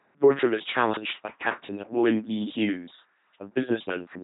Porter was challenged by Captain Owen E. Hughes, a business man from